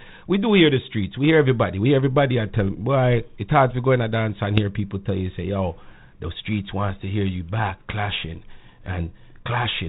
we do hear the streets. We hear everybody. We hear everybody I tell boy, it's hard to go in a dance and hear people tell you say, yo, the streets wants to hear you back clashing and clashing